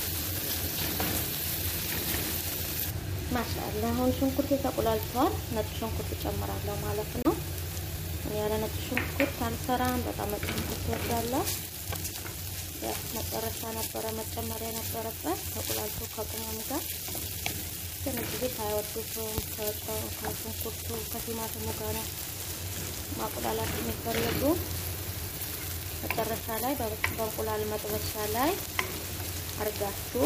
ማሻአላ አሁን ሽንኩርት ተቆላልቷል። ነጭ ሽንኩርት ጨምራለሁ ማለት ነው። ያለ ነጭ ሽንኩርት አንሰራም። በጣም ነጭ ሽንኩርት ወዳለሁ። መጨረሻ ነበረ መጨመሪያ የነበረበት ተቆላልቶ ከቅመም ጋር ትንሽ ቤት አይወዱትም። ከሽንኩርቱ ከቲማቲሙ ጋር ማቁላላት የሚፈልጉ መጨረሻ ላይ በእንቁላል መጥበሻ ላይ አርጋችሁ